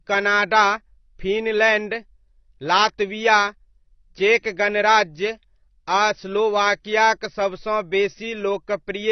Canada, Finland, Latvia, चेक गणराज्य आ स्लोवाकियाक सबसँ बेसी लोकप्रिय